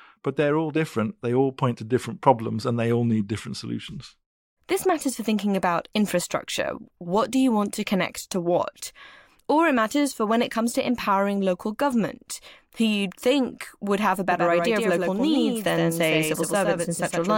but they're all different. They all point to different problems and they all need different solutions. This matters for thinking about infrastructure. What do you want to connect to what? Or it matters for when it comes to empowering local government, who you'd think would have a better idea of local needs than, say, civil servants in central